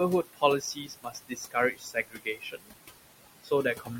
neighbourhood policies must discourage segregation so that